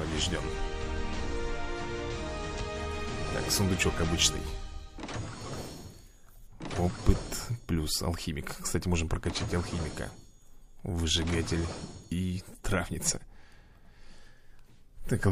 Побежден. Так, сундучок обычный. Опыт плюс алхимик. Кстати, можем прокачать алхимика. Выжигатель и травница. Так,